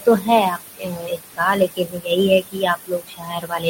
तो है आप अ, इसका लेकिन यही है कि आप लोग शहर वाले